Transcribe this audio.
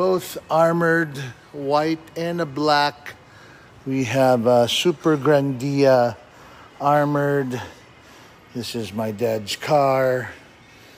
both armored, white and a black. We have a Super Grandia armored. This is my dad's car.